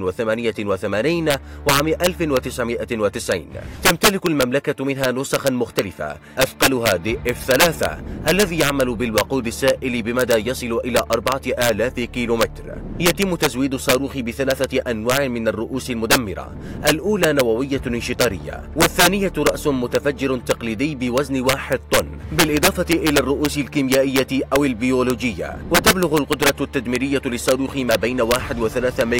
1988 وعام 1990 تمتلك المملكة منها نسخا مختلفة أثقلها دي اف 3 الذي يعمل بالوقود السائل بمدى يصل إلى 4000 كيلومتر يتم تزويد الصاروخ بثلاثة أنواع من الرؤوس المدمرة الأولى نووية انشطارية والثانية رأس متفجر تقليدي بوزن واحد طن بالإضافة إلى الرؤوس الكيميائية أو البيولوجية وتبلغ القدرة التدميرية للصاروخ ما بين واحد وثلاثة